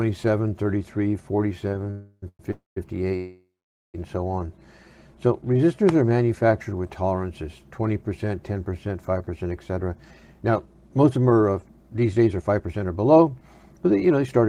27, 33, 47, 58, and so on? So resistors are manufactured with tolerances, 20%, 10%, 5%, etc. Now, most of them are uh, these days are 5% or below, but they, you know, they started